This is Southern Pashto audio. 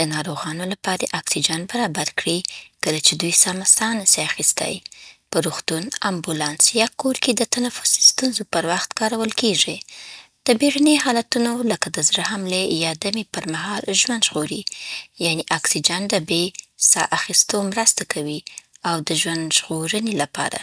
ناروغانو لپاره اکسیجن برابر کړي، کله چې دوی سمه ساه نسي اخیستی. په روغتون، امبولانس، یا کور کې د تنفسي ستونزو پر وخت کارول کېږي. د بیړني حالتونو، لکه د زړه حملې یا دمې پر مهال ژوند ژغوري. یعنې، اکسیجن دبې ساه اخیستو مرسته کوي او د ژوند ژغورنې لپاره